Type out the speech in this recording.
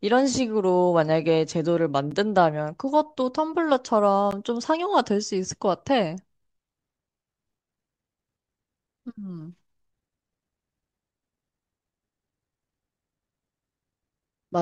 이런 식으로 만약에 제도를 만든다면 그것도 텀블러처럼 좀 상용화 될 수 있을 것 같아. 음.